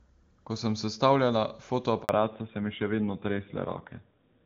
Ko sem sestavljala fotoaparat, so se mi še vedno tresle roke.